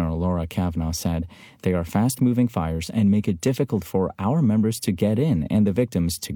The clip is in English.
Laura Kavanagh said. They are fast moving fires and make it difficult for our members to get in and the victims to